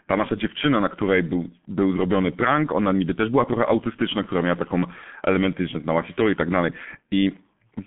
ta nasza dziewczyna, na której był, był zrobiony prank, ona niby też była trochę autystyczna, która miała taką elementy, że znała historię i tak dalej. I